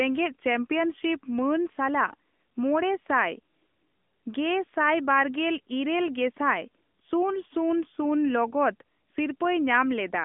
ᱡᱮᱜᱮᱫ ᱪᱟᱢᱯᱤᱭᱚᱱᱥᱤᱯ ᱢᱟᱹᱱ ᱥᱟᱞᱟᱜ ᱢᱚᱬᱮ ᱥᱟᱭ ᱜᱮᱥᱟᱭᱵᱟᱨᱜᱮᱞ ᱤᱨᱟᱹᱞ ᱜᱮᱥᱟᱭ ᱥᱩᱱ ᱥᱩᱱ ᱥᱩᱱ ᱞᱚᱜᱚᱫ ᱥᱤᱨᱯᱟᱹᱭ ᱧᱟᱢ ᱞᱮᱫᱟ